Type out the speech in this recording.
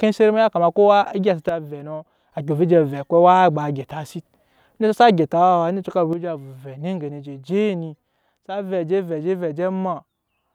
ke set ma ya kama ko egya sa zɛ vɛ nɔ a go ovɛ za vɛ a ba gyetasi onetɔ xsa gyɛta fa a go ovɛ za vɛ ovɛ ni je eje ni saa vɛ je je ma